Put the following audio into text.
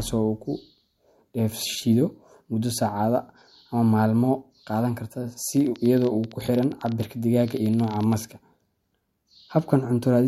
uu ku dheefshiido muddo saacadood ama maalmo qaadan karta iyadoo ku xiran cabbirka digaagga iyo nooca maska. Habkan cunto raadinta